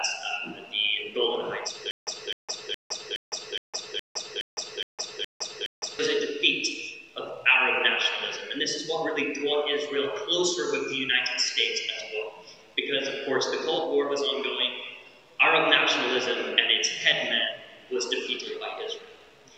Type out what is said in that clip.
um, the Golan Heights of the was a defeat of Arab nationalism, and this is what really brought Israel closer with the United States as well, because, of course, the Cold War was ongoing,